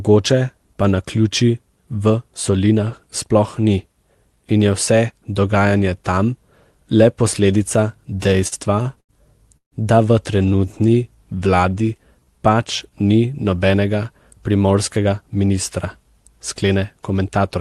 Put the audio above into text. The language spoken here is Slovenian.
Mogoče pa naključij v solinah sploh ni in je vse dogajanje tam le posledica dejstva, da v trenutni vladi pač ni nobenega primorskega ministra, sklene komentatorka.